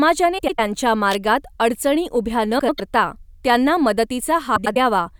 समाजाने त्यांच्या मार्गात अडचणी उभ्या न करता त्यांना मदतीचा हात द्यावा,